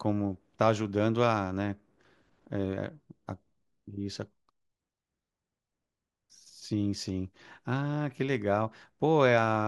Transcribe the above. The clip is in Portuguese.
como está ajudando a, né, a, isso, Sim, sim. Ah, que legal. Pô, é a-